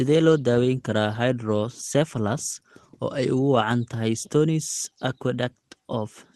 Sidee loo daweyn karaa hydrocephalus oo ay ugu wacan tahay stenosis aqueduct of